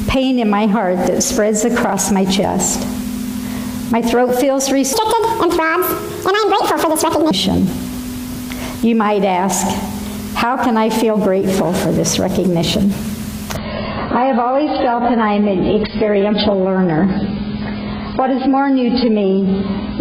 pain in my heart that spreads across my chest. My throat feels restricted and throbs, and I am grateful for this recognition. You might ask, how can I feel grateful for this recognition? I have always felt that I am an experiential learner, what is more new to me